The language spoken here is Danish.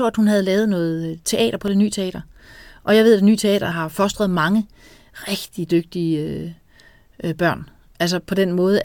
at hun havde lavet noget øh, teater på det nye teater. Og jeg ved, at det nye teater har fostret mange rigtig dygtige øh, øh, børn. Altså på den måde,